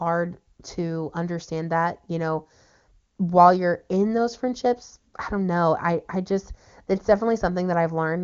hard to understand that, you know, while you're in those friendships. I don't know. I, I just, it's definitely something that I've learned